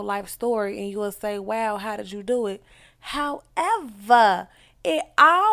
life story, and you will say, Wow, how did you do it? However, it